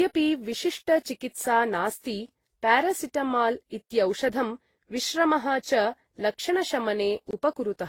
यद्यपि विशिष्ट चिकित्सा नास्ति, प्यारासिटमाल् इत्यौषधं विश्रमः च लक्षणशमने उपकुरुतः।